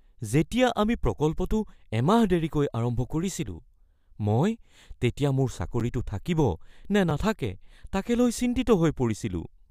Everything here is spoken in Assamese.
যেতিয়া আমি প্ৰকল্পটো এমাহ দেৰিকৈ আৰম্ভ কৰিছিলোঁ, মই তেতিয়া মোৰ চাকৰিটো থাকিব নে নাথাকে তাকে লৈ চিন্তিত হৈ পৰিছিলোঁ।